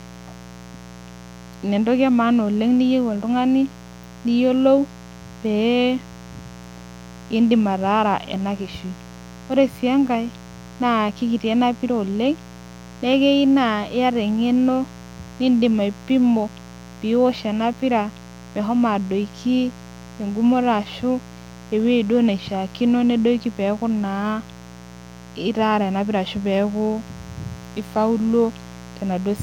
ina entoki emaana oleng niyieu oltungani. niyiolou pee iidim ataasa ena keshul. ore sii enkae naa kikiti ena pira oleng neeku keyieu naa iyata engeno. nidim aipimo pee iosh ena pira meshomo adoikie egumoto ashu ewueji duo neishaakino nedoiki peeku naa itaara ena pira ashu peeku iafuluo tenaduoo